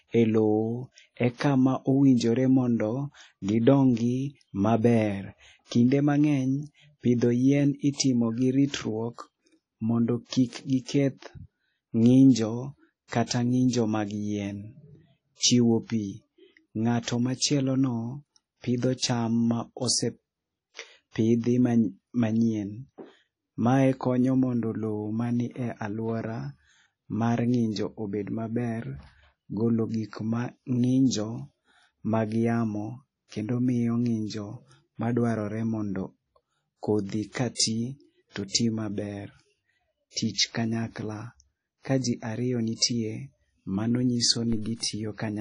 e lowo ekama owinjore mondo gidongi maber. Kinde mang'eny pidho yien itimo gi ritruok mondo kik iketh ng'injo kata ng'injo mag yien. Chiwo pi. Ng'ato machielono pidho cham maosepidhi manyien. Mae konyo mondo lowo man e alwora mar ng'injo obed maber golo gik ma ng'injo mag yamo kendo miyo ng'injo madwarore mondo kodhi ka ti to oti maber. Tich kanyakla. Ka ji ariyo nitie, mano nyiso ni gitiyo